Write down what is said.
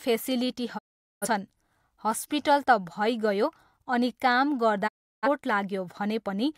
फेसिलिटीहरू हुन्छन्, हस्पिटल त भइगयो अनि काम गर्दा चोट लाग्यो भने पनि